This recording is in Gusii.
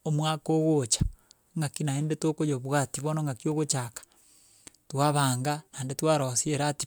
omwaka ogocha ng'aki naende tokoyebwati bono ng'aki ogochaka twabanga, naende twarosia eratiba,